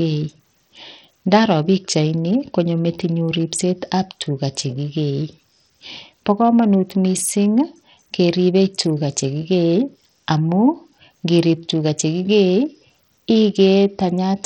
Ndaro pikchaini konyo metinyu ripset ap tuga chekikee. Po komonut mising keripe tuga chekikee amu nkirip tuga chekikee ikee tanyata